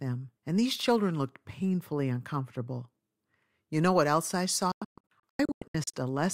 them, and these children looked painfully uncomfortable. You know what else I saw? I witnessed a